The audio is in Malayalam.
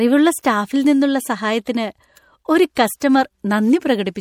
അറിവുള്ള സ്റ്റാഫിൽ നിന്നുള്ള സഹായത്തിന് ഒരു കസ്റ്റമര്‍ നന്ദി പ്രകടിപ്പിച്ചു.